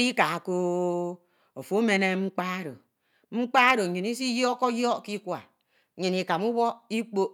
ikako o, ofo emen mkpa oro, mkpa oro nnyin isiyiokke yiok ke ikwa, nnyin ikamu ubok ikpok,